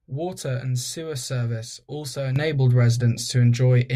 Water and sewer service also enabled residents to enjoy